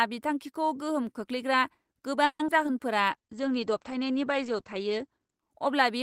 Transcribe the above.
बिथांखिखौ गोहोम खोख्लैग्रा गोबां जाहोनफोरा जोंनि दबथायनायनि बायजोआव थायो, अब्ला